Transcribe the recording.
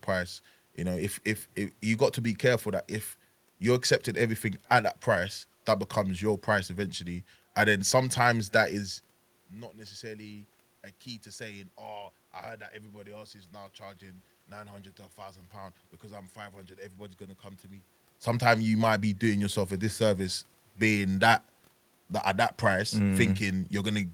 price you know if, if if you got to be careful that if you're accepting everything at that price that becomes your price eventually and then sometimes that is not necessarily a key to saying, "Oh, I heard that everybody else is now charging nine hundred to a thousand pound because I'm five hundred. Everybody's gonna come to me." Sometimes you might be doing yourself a disservice being that that at that price, mm. thinking you're gonna